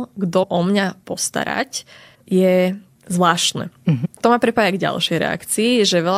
kto o mňa postarať, je zvláštne. Mm-hmm. To ma prepája k ďalšej reakcii, že veľa